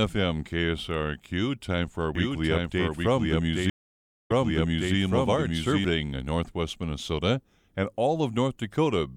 FM KSRQ, time for our weekly update from the Museum of Art serving northwest Minnesota and all of North Dakota